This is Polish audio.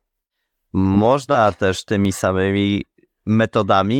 Można też tymi samymi metodami